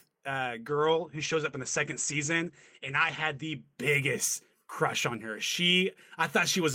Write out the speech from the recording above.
uh, girl who shows up in the second season, and I had the biggest crush on her. She, I thought she was